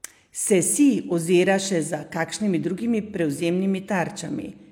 Se Sij ozira še za kakšnimi drugimi prevzemnimi tarčami?